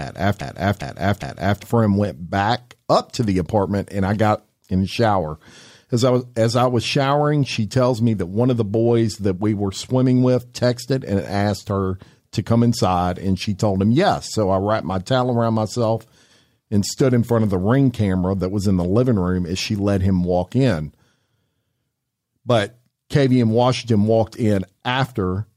at. friend went back up to the apartment and I got in the shower. As I was as I was showering, she tells me that one of the boys that we were swimming with texted and asked her to come inside and she told him yes. So I wrapped my towel around myself and stood in front of the ring camera that was in the living room as she let him walk in. But Kavion Washington walked in after